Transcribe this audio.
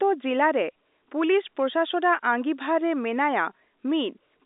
ᱡᱤᱞᱟ ᱨᱮ ᱯᱩᱞᱤᱥ ᱯᱨᱚᱥᱟᱥᱚᱱᱼᱟᱜ ᱟᱺᱜᱤᱵᱷᱟᱨ ᱨᱮ ᱢᱮᱱᱟᱭᱟ ᱢᱤᱫ